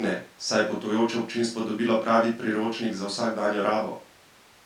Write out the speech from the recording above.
ne, saj je potujoče občinstvo dobilo pravi priročnik za vsakdanjo rabo!